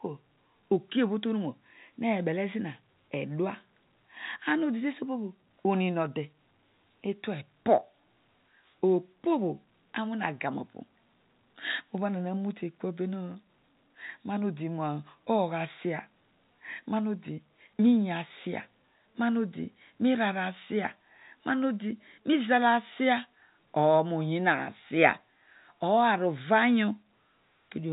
Kua okiobho tonina nedele zina edua, ama odi tesebobho onin node betuepo, opobho amina kam apu, obho anana route kiiabenaan roana odi roagh asia, mana odingiya asia nana odi roiraar asia roana odinizal asia or rooyiin asia or arovanyu kedio